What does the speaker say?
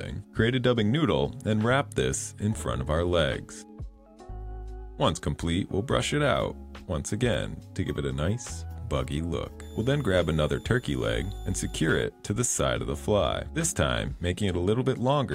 create a dubbing noodle, and wrap this in front of our legs. Once complete, we'll brush it out once again to give it a nice buggy look. We'll then grab another turkey leg and secure it to the side of the fly, this time making it a little bit longer